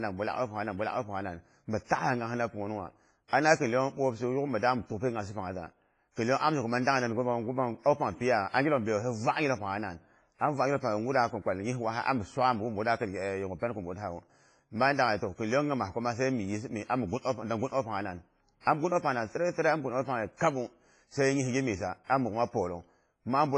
wulak aupangha, mi taha nyanhina pungnungha. Ana kin iyon bwopsiwu mi dang mi tuk pi nghangsi pang nghaza, khin iyon amso nyim kuma dami, nywa au, angilong pang piya? Angilong pang biye wu sai vwaag angilong pangha nan, am vwaak angilong pangye wura kin kwalpang nyi waaha ani swaga mi wup mi wura a kinki yegu panku mi wurhawu. Bayanda gwa, toh kin iyon nyima kuma sai a miyis mi ami dang ngum aupangha nan. Am gun an pang nan sarai sarai am nbgun au pangue kabu, sai nyi ghimisa, ami muk'ahma pwolong. Maa bwole